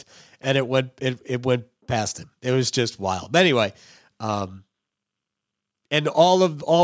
and it went it, it went past him. It was just wild. Anyway, um, and all of all